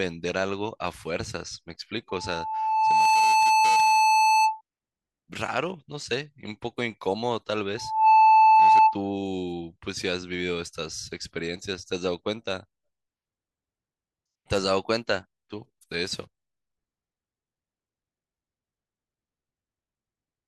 vender algo a fuerzas, ¿me explico? O sea, se me hace algo súper raro, no sé, y un poco incómodo tal vez. No sé tú, pues si has vivido estas experiencias, ¿te has dado cuenta? ¿Te has dado cuenta tú de eso?